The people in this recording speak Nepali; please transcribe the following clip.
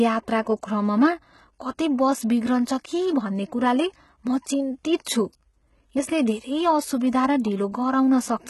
यात्राको क्रममा कतै बस बिग्रिन्छ कि भन्ने कुराले म चिन्तित छु, यसले धेरै असुविधा र ढिलो गराउन सक्छ।